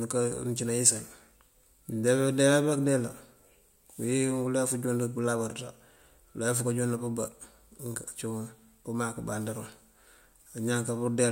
káancí máyësël. Ndeeláaţ báankëëndeela, kíiwín ulef júnd pëëláabáaţá, ulef káanjúnd pebá unk cíiwun pëëmak mbádaríw, iñaan akápundeela